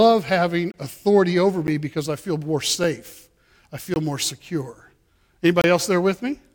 love having authority over me because I feel more safe. I feel more secure. Anybody else there with me?